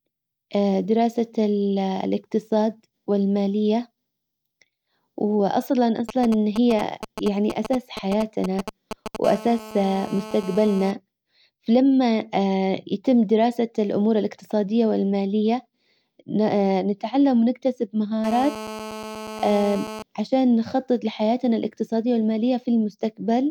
دراسة الاقتصاد والمالية واصلا اصلا هي يعني اساس حياتنا. واساس مستجبلنا. لما يتم دراسة الامور الاقتصادية والمالية. نتعلم ونكتسب مهارات عشان نخطط لحياتنا الاقتصادية والمالية في المستقبل.